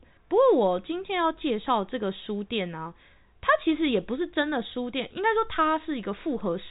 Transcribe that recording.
不过我今天要介绍这个书店啊，它其实也不是真的书店，应该说它是一个复合式